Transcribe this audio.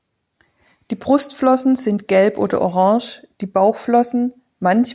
Die Brustflossen sind gelb oder orange, die Bauchflossen, manchmal